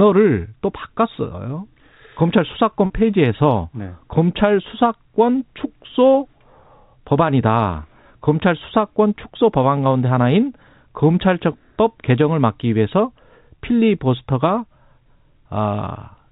단어를 또 바꿨어요. 검찰 수사권 폐지해서 네. 검찰 수사권 축소 법안이다. 검찰 수사권 축소 법안 가운데 하나인 검찰적법 개정을 막기 위해서 필리버스터가 아